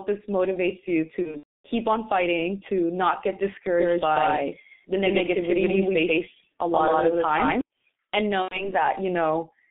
this motivates you to keep on fighting, to not get discouraged by the negativity we face a lot of the time. And knowing that, you know,